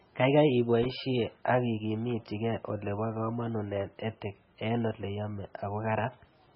Kaikai ipoishe ak kekimitchikei ole po kamanut EdTech eng' ole yemei ak ko karan